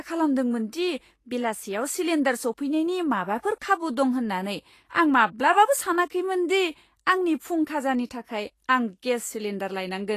खालामदोंमोन दि बेलासियाव सिलिन्डार सौफैनायनि माबाफोर खाबु दं होन्नानै। आं माब्लाबाबो सानाखैमोन दि आंनि फुं खाजानि थाखाय आं गेस सिलिन्डार लायनांगोन!